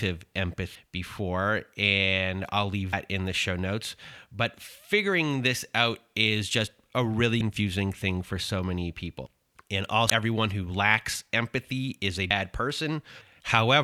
empathy before, and I'll leave that in the show notes. But figuring this out is just a really confusing thing for so many people. And also, everyone who lacks empathy is a bad person. However,